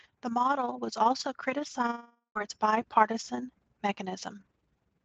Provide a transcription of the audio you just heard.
The model was also criticised its bi-partisan mechanism.